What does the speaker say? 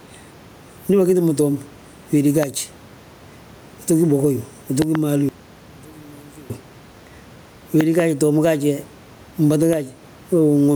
Ndi bagiti mo toom, wédi gaaj, wi to gí bogo yoo, uto gí maalu yoo, uto gí bmoonŧi yoo, wédi gaaj, toom gaaj we, mbatu gaaj. Wee wi unwomi